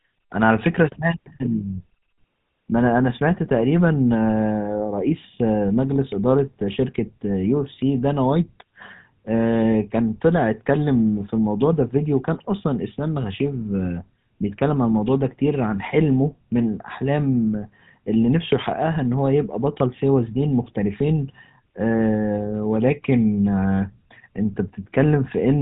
انا على فكره سمعت إن- ما انا انا سمعت تقريبا آه، رئيس آه، مجلس اداره شركه آه، يو اف سي دانا وايت آه، كان طلع اتكلم في الموضوع ده في فيديو كان اصلا اسلام مغاشيف آه، بيتكلم عن الموضوع ده كتير عن حلمه من احلام اللي نفسه يحققها ان هو يبقى بطل في وزنين مختلفين آه، ولكن آه، انت بتتكلم في